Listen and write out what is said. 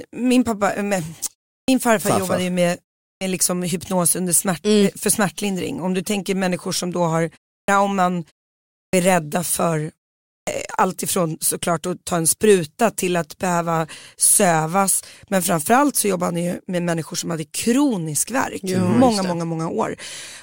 min pappa, min farfar, farfar. jobbade ju med, med liksom hypnos under smärt, mm. för smärtlindring. Om du tänker människor som då har trauman och är rädda för eh, allt ifrån såklart att ta en spruta till att behöva sövas. Men framförallt så jobbar han ju med människor som hade kronisk värk jo, många, många, många år.